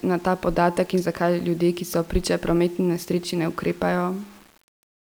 na ta podatek in zakaj ljudje, ki so priče prometni nesreči, ne ukrepajo?